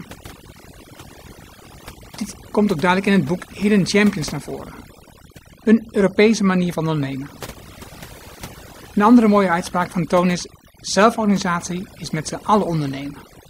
Dit komt ook duidelijk in het boek Hidden Champions naar voren. Een Europese manier van ondernemen. Een andere mooie uitspraak van Toon is: zelforganisatie is met z'n allen ondernemen.